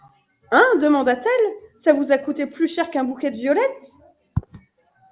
Hein ? demanda-t-elle, ça vous a coûté plus cher qu'un bouquet de violettes.